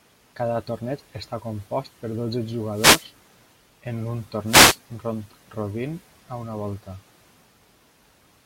Cada torneig està compost per dotze jugadors, en un torneig round-robin a una volta.